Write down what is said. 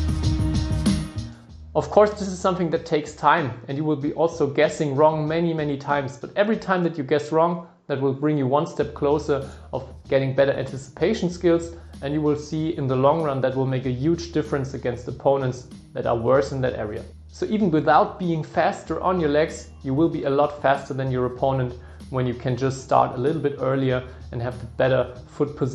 Of course, this is something that takes time and you will be also guessing wrong many, many times. But every time that you guess wrong, that will bring you one step closer of getting better anticipation skills. And you will see in the long run that will make a huge difference against opponents that are worse in that area. So even without being faster on your legs, you will be a lot faster than your opponent when you can just start a little bit earlier and have the better foot